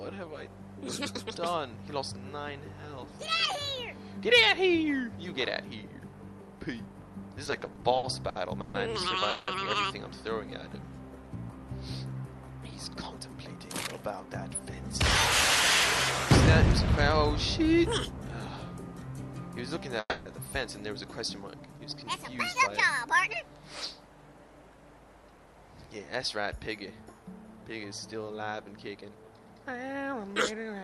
What have I done? He lost nine health. Get out of here! Get out here! You get out here. Pee. This is like a boss battle, man. He's surviving everything I'm throwing at him. He's contemplating about that fence. oh shit! he was looking at the fence and there was a question mark. He was confused That's a big up partner. Yeah, that's right, Piggy. Piggy's still alive and kicking. Sorry.